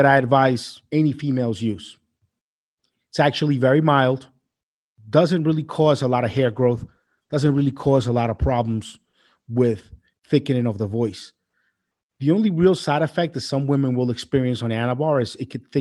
I advise any females use. It's actually very mild, doesn't really cause a lot of hair growth, doesn't really cause a lot of problems with thickening of the voice. The only real side effect that some women will experience on Anabar is it could